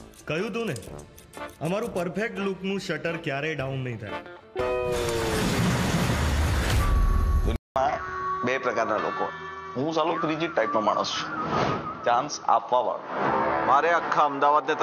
કહ્યું તું ને અમારું પરફેક્ટ લુકનું શટર ક્યારેય ડાઉન નહીં થાય દુનિયામાં બે પ્રકારના લોકો હું સાલો ત્રીજી ટાઈપનો માણસ છું ચાન્સ આપવા વાળો મારે આખા અમદાવાદને